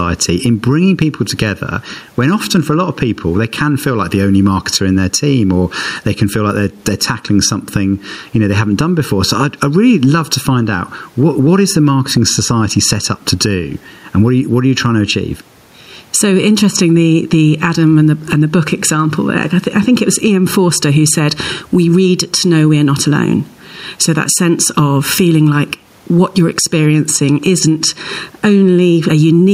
society in bringing people together when often for a lot of people, they can feel like the only marketer in their team, or they can feel like they're, they're tackling something you know they haven't done before. So I'd, I'd really love to find out what what is the marketing society set up to do, and what are you what are you trying to achieve? So interesting, the the Adam and the and the book example there. I, th- I think it was E.M. Forster who said, "We read to know we are not alone." So that sense of feeling like what you're experiencing isn't only a unique